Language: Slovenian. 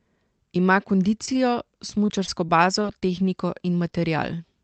Ima kondicijo, smučarsko bazo, tehniko in material.